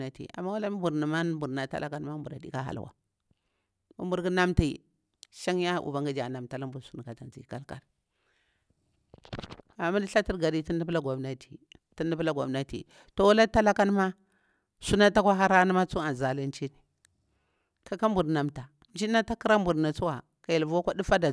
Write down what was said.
gonati amah waha nbur nimah nbur nah talakau mah nburaɗi ka halwa, mah bur ƙu namti shan ya ubangiji a namtala nburu suni kata nzilah nburu suni kata nzi kal- kal. Amah mandi latir gari tin ndipala gonati, tin ndipala gonati. To wala talakan mah suna talawa harani mah an zalincim kah kah nbur namta. Nji nata karanburni tsuwa ka hyel vuwa akwa tufade